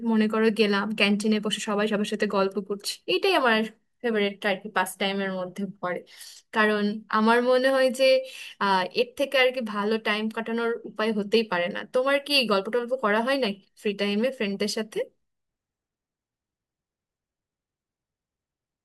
মনে করো গেলাম ক্যান্টিনে বসে সবাই সবার সাথে গল্প করছি এটাই আমার ফেভারিট আর কি পাস টাইমের মধ্যে পড়ে কারণ আমার মনে হয় যে আহ এর থেকে আর কি ভালো টাইম কাটানোর উপায় হতেই পারে না তোমার কি গল্প টল্প করা হয় নাকি ফ্রি টাইমে ফ্রেন্ডদের সাথে